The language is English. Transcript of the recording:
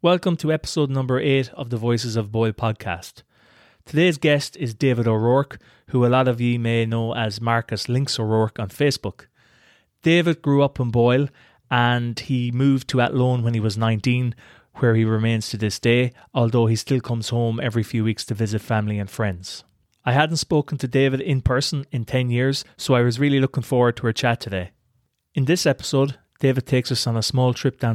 Welcome to episode number eight of the Voices of Boyle podcast. Today's guest is David O'Rourke, who a lot of you may know as Marcus Links O'Rourke on Facebook. David grew up in Boyle and he moved to Athlone when he was 19, where he remains to this day, although he still comes home every few weeks to visit family and friends. I hadn't spoken to David in person in 10 years, so I was really looking forward to our chat today. In this episode, David takes us on a small trip down